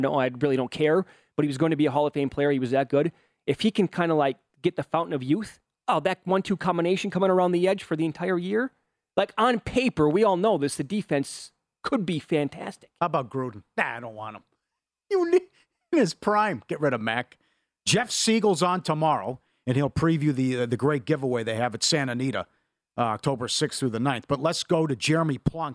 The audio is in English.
know. I really don't care. But he was going to be a Hall of Fame player. He was that good. If he can kind of like get the fountain of youth, oh, that one-two combination coming around the edge for the entire year. Like on paper, we all know this. The defense could be fantastic. How about Gruden? Nah, I don't want him. You need his prime. Get rid of Mac. Jeff Siegel's on tomorrow, and he'll preview the uh, the great giveaway they have at Santa Anita, uh, October 6th through the 9th. But let's go to Jeremy Plunk